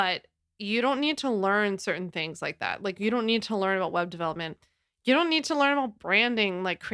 but you don't need to learn certain things like that. Like, you don't need to learn about web development you don't need to learn about branding, like